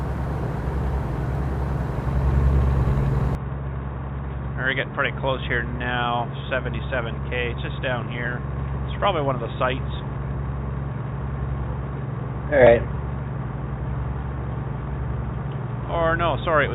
we're getting pretty close here now. 77K, it's just down here. It's probably one of the sites. Alright. Or no, sorry, it